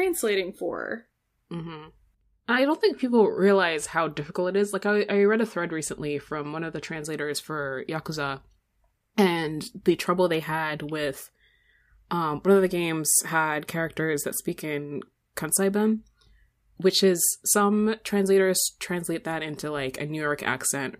translating for. Mm-hmm. I don't think people realize how difficult it is. Like, I, I read a thread recently from one of the translators for Yakuza and the trouble they had with um, one of the games had characters that speak in Kansaiben, which is some translators translate that into like a New York accent